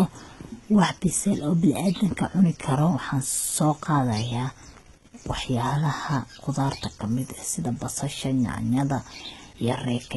wax bisel oo bini adamka cuni karo waxan soo qaadaya waxyalaha qudarta kamid eh sida basasha, nyaanyada iyo reekayaha